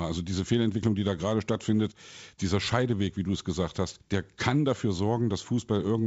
Also diese Fehlentwicklung, die da gerade stattfindet, dieser Scheideweg, wie du es gesagt hast, der kann dafür sorgen, dass Fußball